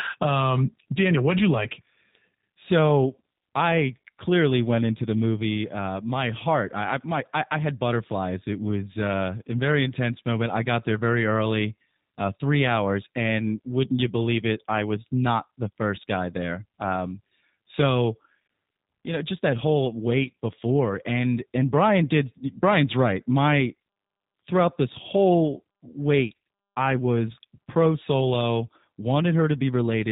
Um, Daniel, what'd you like? So I clearly went into the movie. Uh, my heart, I, I my, I, I, had butterflies. It was uh, a very intense moment. I got there very early, uh, three hours, and wouldn't you believe it? I was not the first guy there. Um, so, you know, just that whole wait before, and and Brian did. Brian's right. My throughout this whole wait, I was pro solo. Wanted her to be related,